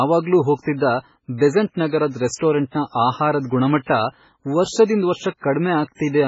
ಯಾವಾಗ್ಲೂ ಹೋಗ್ತಿದ್ದ ಬೆಸೆಂಟ್ ನಗರದ್ ರೆಸ್ಟೋರೆಂಟ್ನ ಆಹಾರದ್ ಗುಣಮಟ್ಟ ವರ್ಷದಿಂದ್ ವರ್ಷಕ್ ಕಡ್ಮೆ ಆಗ್ತಿದೆ